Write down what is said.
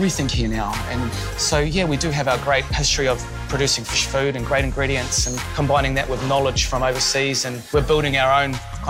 everything here now. And so, yeah, we do have our great history of producing fresh food and great ingredients and combining that with knowledge from overseas. And we're building our own kind